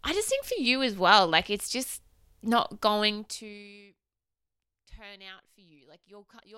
I just think for you as well, like it's just not going to turn out for you. Like you're you're